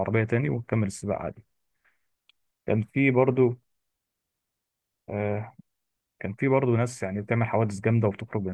العربية تاني وتكمل السباق عادي كان في برضو آه كان في برضو ناس يعني بتعمل حوادث جامدة وبتخرج من